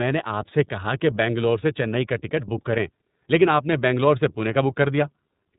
میں نے آپ سے کہا کہ بنگلور سے چنئی کا ٹکٹ بک کریں لیکن آپ نے بنگلور سے پونے کا بک کر دیا۔